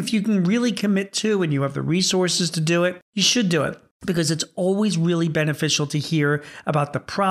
if you can really commit to and you have the resources to do it, you should do it because it's always really beneficial to hear about the